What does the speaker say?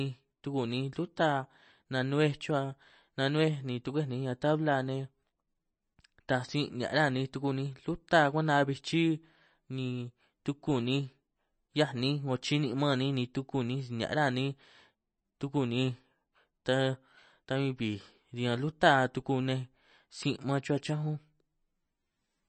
ninj tuku ninj lûta nanuêj chuhuâ nanuêj nī tu tugwej ninj riñan tabla nej taaj sin’ nìhià’ râ nī tuku ninj lûta kwenta a’bbij chi’î nī tuku ninj ‘hiaj ninj ‘ngō chi’nin’ maan ninj nī tuku ninj si nìhià’ râ ninj tuku ninj ta ta bin bbìj riñan lûta tuku nej sin’ mân chuhuâ chiñán únj.